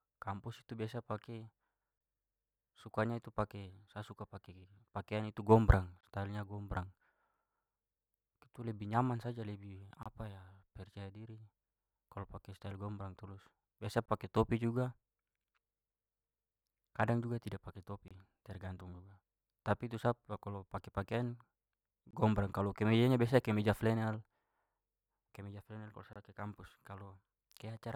kampus tu biasa pakai- sukanya tu pakai- sa suka pakai pakaian itu gombrang, stylenya gombrang. Itu lebih nyaman saja, lebih percaya diri kalau pakai style gombrang terus. Biasa pakai topi juga kadang juga tidak pakai topi. Tergantung. Tapi tu sa kalau pakai pakaian gombrang. Kalau kemejanya biasa kemeja flanel- kemeja flanel kalau sa ke kampus. Kalau ke